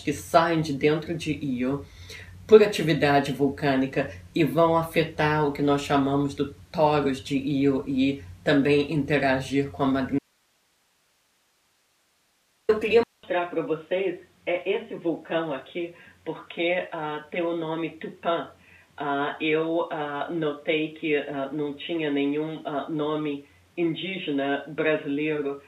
que saem de dentro de Io por atividade vulcânica e vão afetar o que nós chamamos do torus de Io e também interagir com a magnetosfera eu queria mostrar para vocês é esse vulcão aqui, porque uh, tem o nome Tupã. Uh, ah, eu uh, notei que não tinha nenhum nome indígena brasileiro